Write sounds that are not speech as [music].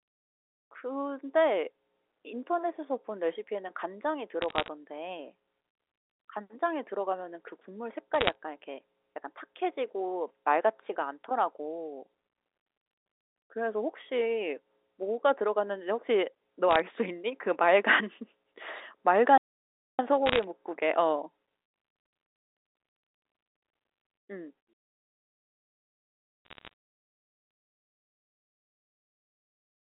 근데 인터넷에서 본 레시피에는 간장이 들어가던데 간장에 들어가면은 그 국물 색깔이 약간 이렇게 약간 탁해지고 말같지가 않더라고. 그래서 혹시 뭐가 들어갔는지 혹시 너 알 수 있니? 그 말간 [laughs] 말간 소고기 뭇국에 어. 응.